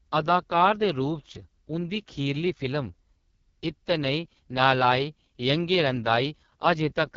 अदाकार दे रूप च उंʼदी खीरली फिल्म इत्नई नालाई येंगिरंदाई अजें तक्कर